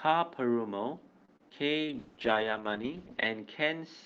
Ka Perumal K Jayamani and Ken